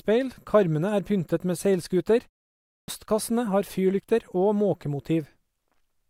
, karmene er pyntet med seilskuter, postkassene har fyrlykter og måkemotiv.